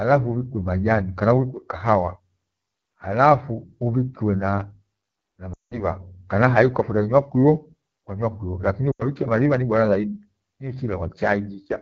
halafu, ubhikie majani kana ubhikiwe kahawa hafu ubhikiwe na na maribha ni bora thaidi. Niyo ichiilaghwa chai njicha.